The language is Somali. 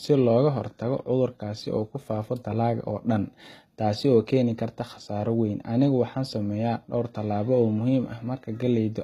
si looga hortago in cudurkaas uu ku faafo dalagga oo dhan, taasoo keeni karta khasaaro weyn. Anigu waxaan sameeyaa dhowr talaabo oo muhiim ah marka galleyda